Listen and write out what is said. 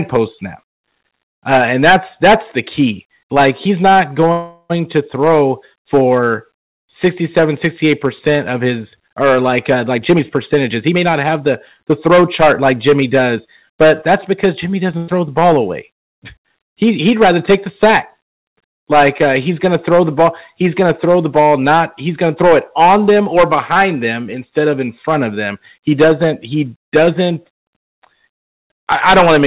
post-snap, uh, and that's that's the key. Like he's not going to throw for 67, 68 percent of his or like uh, like Jimmy's percentages. He may not have the the throw chart like Jimmy does, but that's because Jimmy doesn't throw the ball away. He he'd rather take the sack. Like uh, he's going to throw the ball. He's going to throw the ball. Not he's going to throw it on them or behind them instead of in front of them. He doesn't. He doesn't. I, I don't want to